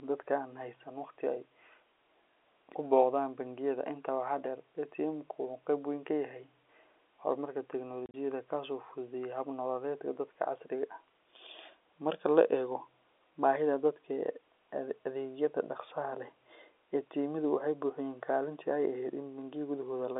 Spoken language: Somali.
dadka aan heysan waqti Ku boqdaan bangiyada intaa waxa dheer ATM ku wuxu qeyb weyn ka yahay hormarka teknolojiyada Hormarka tiknolojiyada kaas oo fududeeyay hab nololeedka dadka casri ah marka la eego baahida dadkii adeegyada dhaqsaha leh ATM ku way buuxiyeen kaalintii ay ahayd Mindi weligooda